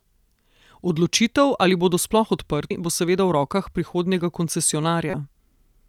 Odločitev, ali bodo sploh odprti, bo seveda v rokah prihodnjega koncesionarja.